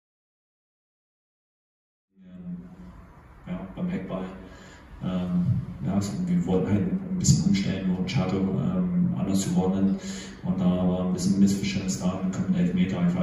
hundertprozentige Torchance. und deswegen, ja, beim Hackball damals, wir wollten halt ein bisschen umstellen, wurden Shadow ähm, anders gewonnen und da war ein bisschen Missverständnis da, dann kommt ein Elfmeter, ich